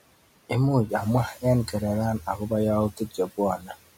Imuch imwawa eng kereran akobo yautik chebwane?